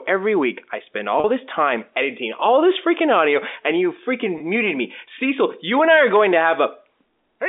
every week. I spend all this time editing all this freaking audio, and you freaking muted me. Cecil, you and I are going to have a.